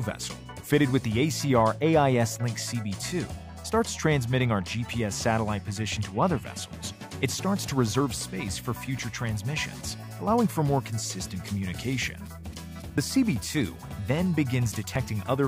vessel, fitted with the ACR AISLink CB2, starts transmitting our GPS satellite position to other vessels, it starts to reserve space for future transmissions, allowing for more consistent communication. The CB2 then begins detecting other